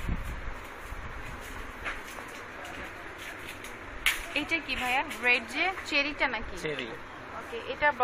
এটা কি ভাইয়া রেড যে চেরিটা নাকি চেরি ওকে এটা